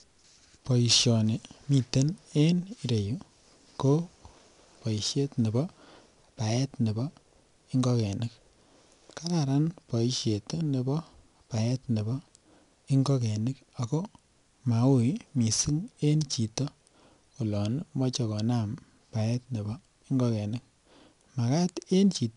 Boisioni miten en ireyu ko boishet nebo baet nebo ngogenik kararan boishet nebo baet nebo ngogenik ako mauu missing en chito olon moche konam baet nebo ngogenik makat en chito